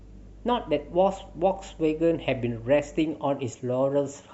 not that Volkswagen has been resting on its laurels